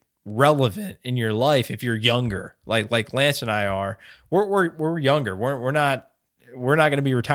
relevant in your life if you're younger, like like Lance and I are. We're we're we're younger. We're we're not we're not going to be